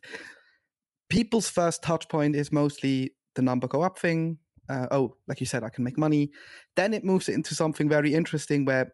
people's first touch point is mostly the number go up thing. Uh, oh, like you said, I can make money. Then it moves into something very interesting where